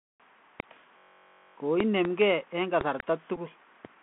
Koinemgei eng kasarta tugul